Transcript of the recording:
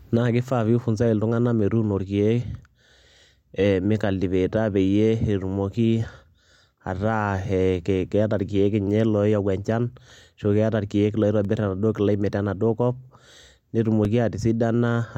naake ifaa piifunzai iltung'anak metuuno irkeek ee micultivator peyie etumoki ataa ke keeta irkeek nye looyau enchan ashu keeta irkeek loitobir enaduo climate ena duo kop netumoki atisidana